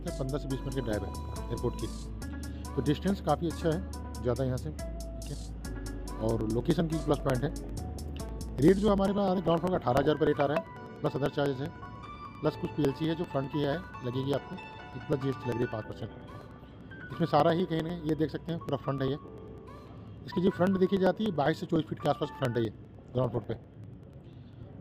है पंद्रह से बीस मिनट के ड्राइव है एयरपोर्ट की तो डिस्टेंस काफ़ी अच्छा है ज़्यादा यहाँ से ठीक है और लोकेशन की प्लस पॉइंट है रेट जो हमारे पास आ रहे ग्राउंड फ्लोर का अठारह हज़ार रुपये रेट आ रहा है प्लस अदर चार्जेस है प्लस कुछ पी है जो फ्रंट की है लगेगी आपको एक प्लस जी लग रही है पाँच परसेंट इसमें सारा ही कहीं ना ये देख सकते हैं पूरा फ्रंट है ये इसकी जो फ्रंट देखी जाती है बाईस से चौबीस फीट के आसपास फ्रंट है ये ग्राउंड फ्लोर पर